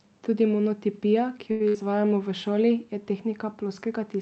Tudi monotipija, ki jo izvajamo v šoli, je tehnika ploskega